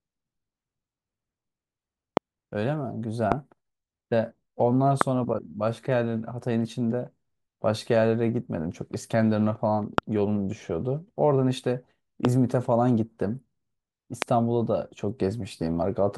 öyle mi? Güzel. De ondan sonra ba- başka yerler Hatay'ın içinde başka yerlere gitmedim. Çok İskenderun'a falan yolum düşüyordu. Oradan işte İzmit'e falan gittim. İstanbul'da da çok gezmişliğim var. Galata